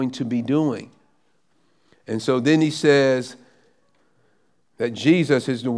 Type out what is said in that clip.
to be doing. And so then He says that Jesus is the